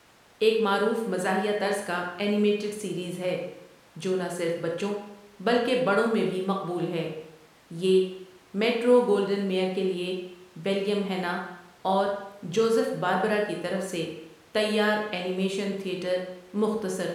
ایک معروف مزاحیہ طرز کا انیمیٹڈ سیریز ہے جو نہ صرف بچوں بلکہ بڑوں میں بھی مقبول ہے یہ امیٹرو گولڈوان میئر کے لیے ولیم ہیننا اور جوزف باربرا کی طرف سے تیار انیمیشن تھیٹر مختصر